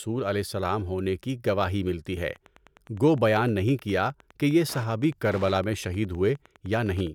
رسولؐ ہونے کی گواہی ملتی ہے گو بیان نہیں کیا کہ یہ صحابی کربلا میں شہید ہوئے یا نہیں؟